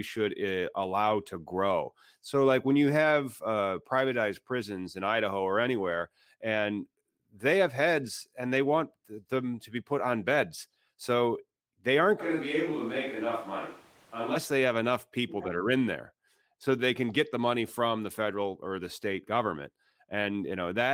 should uh, allow to grow. So, like when you have uh, privatized prisons in Idaho or anywhere, and they have heads and they want th- them to be put on beds. So, they aren't going to be able to make enough money unless they have enough people that are in there so they can get the money from the federal or the state government. And, you know, that